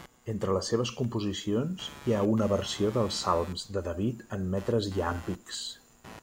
Entre les seves composicions hi ha una versió dels salms de David en metres iàmbics.